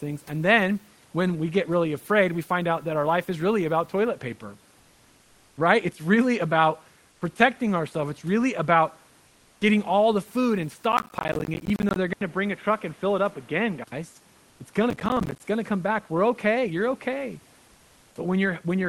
things. And then when we get really afraid, we find out that our life is really about toilet paper, right? It's really about protecting ourselves, it's really about getting all the food and stockpiling it, even though they're going to bring a truck and fill it up again, guys. It's going to come. It's going to come back. We're okay. You're okay. But when, your when your